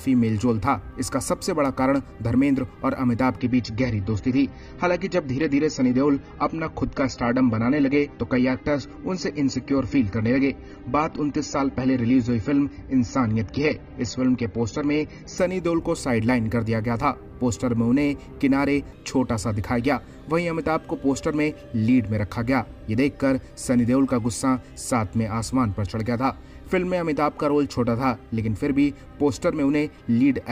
मेलजोल था इसका सबसे बड़ा कारण धर्मेंद्र और अमिताभ के बीच गहरी दोस्ती थी हालांकि जब धीरे धीरे सनी देओल अपना खुद का स्टार्डम बनाने लगे तो कई एक्टर्स उनसे इनसिक्योर फील करने लगे बात उनतीस साल पहले रिलीज हुई फिल्म इंसानियत की है इस फिल्म के पोस्टर में सनी देओल को साइडलाइन कर दिया गया था पोस्टर में उन्हें किनारे छोटा सा दिखाया गया वहीं अमिताभ को पोस्टर में लीड में रखा गया ये देखकर सनी देओल का गुस्सा साथ में आसमान पर चढ़ गया था फिल्म में अमिताभ का रोल छोटा था लेकिन फिर भी पोस्टर में उन्हें लीड